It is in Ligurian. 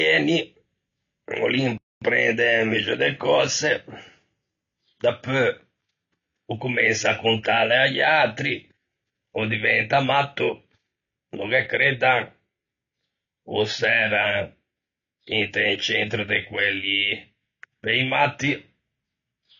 alieni, o l'imprende un muggio de cöse, dapeu o comensa à contâle a-i atri, o diventa matto, no ghe creddan, ô særan int'un centro de quelli pe-i matti,